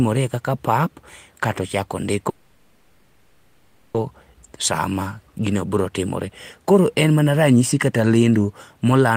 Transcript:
zmore kaka pap kaeto ochako ondiko saa ma gino biro timore. Koro en mana ranyisi kata lendo ma olando